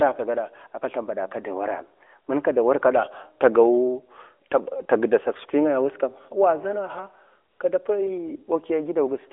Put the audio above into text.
a' keda wara'a, man keda warkeda tagidek skwi ngaya ai tapaya a' bakwi a, gidan sat